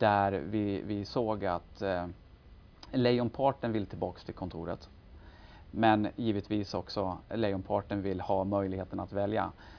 där vi, vi såg att lejonparten vill tillbaka till kontoret. Men givetvis också lejonparten vill ha möjligheten att välja.